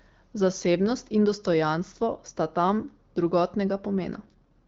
Zasebnost in dostojanstvo sta tam drugotnega pomena.